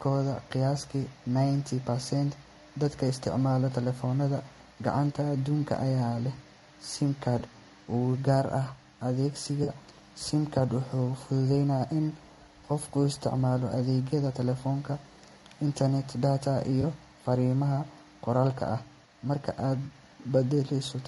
Qiyaastii ninety percent dadka isticmaala taleefannada gacanta adduunka ayaa leh SIM card u gaar ah. Adeegsiga SIM card wuxuu fududeeyaa in qofku isticmaalo adeegyada taleefanka, internet data, iyo fariimaha qoraalka ah. Marka aad beddesho